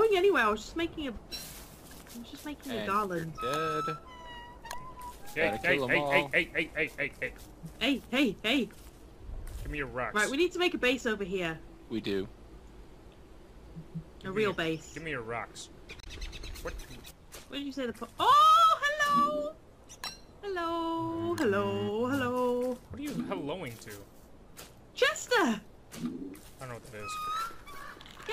going anywhere. I was just making a He's just making and a garland. You're dead. Hey, hey, hey, hey, hey, hey, hey, hey, hey, hey, hey. Give me a rock. Right, we need to make a base over here. We do. Give a real base. Give me your rocks. What? What did you say? The oh, hello, hello, hello, hello. What are you helloing to? Chester. I don't know what that is. Get